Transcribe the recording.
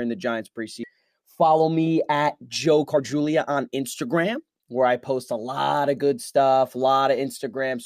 the Giants preseason Follow me at Joe Carjulia on Instagram, where I post a lot of good stuff, a lot of Instagram